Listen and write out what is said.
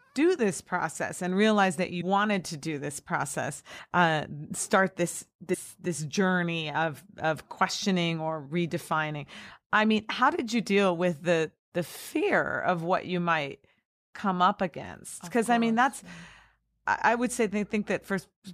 do this process and realize that you wanted to do this process, uh, start this this this journey of of questioning or redefining. I mean, how did you deal with the the fear of what you might come up against? Because I mean, that's I would say they think that for